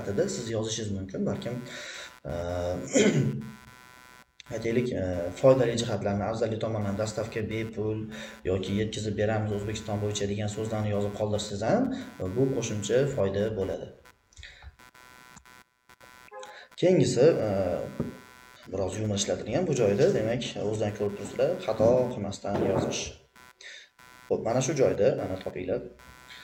sifatida siz yozishingiz mumkin balkim aytaylik e, foydali jihatlarni afzalli tomonlarini dastavka bepul yoki yetkazib beramiz o'zbekiston bo'yicha degan so'zlarni yozib qoldirsangiz ham e, bu qo'shimcha foyda bo'ladi keyingisi e, biroz yumor ishlatilgan bu joyda demak o'zidan ko'rib turibsizlar xato qilmasdan yozish ho'p mana shu joyda mana topinglar